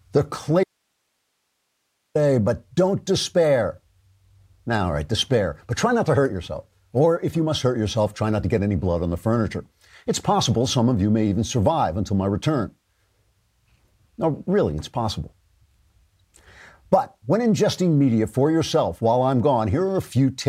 The Klavanless today, but don't despair. Now, all right, despair, but try not to hurt yourself. Or if you must hurt yourself, try not to get any blood on the furniture. It's possible some of you may even survive until my return. No, really, it's possible. But when ingesting media for yourself while I'm gone, here are a few